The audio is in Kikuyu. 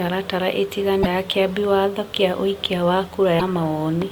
mĩtaratara ĩtiganĩte ya Kĩambi Watho kĩa ũikia wa kura mawoni